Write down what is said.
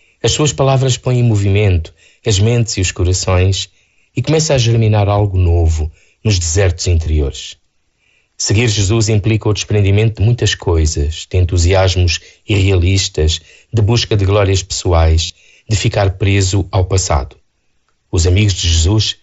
as suas palavras põem em movimento as mentes e os corações e começa a germinar algo novo nos desertos interiores. Seguir Jesus implica o desprendimento de muitas coisas, de entusiasmos irrealistas, de busca de glórias pessoais de ficar preso ao passado. Os amigos de Jesus